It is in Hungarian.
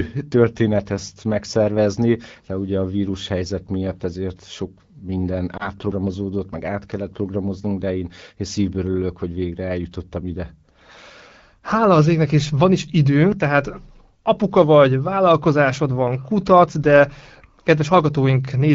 történet ezt megszervezni, de ugye a vírus helyzet miatt ezért sok minden átprogramozódott, meg át kellett programoznunk, de én, én szívből örülök, hogy végre eljutottam ide. Hála az égnek, és van is időnk, tehát apuka vagy, vállalkozásod van, kutatsz, de kedves hallgatóink,